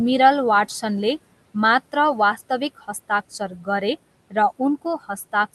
admiral वाट्सनले मात्र वास्तविक हस्ताक्षर गरे र उनको हस्ताक्षर